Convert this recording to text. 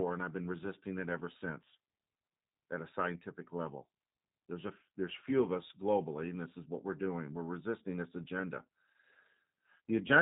and I've been resisting it ever since at a scientific level. There's a there's few of us globally and this is what we're doing. We're resisting this agenda. The agenda